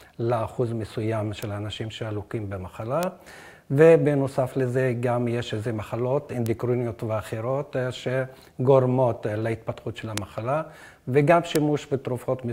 לאחוז מסוים של האנשים שעלוקים במחלה, ובנוסף לזה גם יש איזה מחלות אנדיקרוניות ואחרות אה, שגורמות אה, להתפתחות של המחלה, וגם שימוש בתרופות